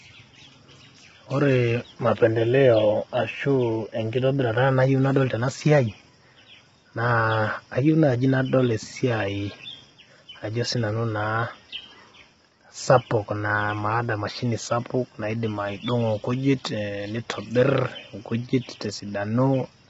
ore mapendeleo ashu enkitobirata nayieu nadol tena siai naa ayieu naaji nadol esiai ajo sinanu naa sapuk naa maada emashini sapuk naidim aidong'o nkujit nitobirr inkujit tesidano